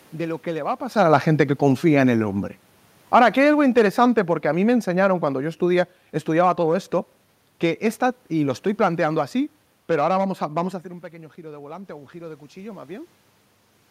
de lo que le va a pasar a la gente que confía en el hombre. Ahora, aquí hay algo interesante porque a mí me enseñaron cuando yo estudiaba todo esto, que esta, y lo estoy planteando así, pero ahora vamos a, vamos a hacer un pequeño giro de volante o un giro de cuchillo más bien,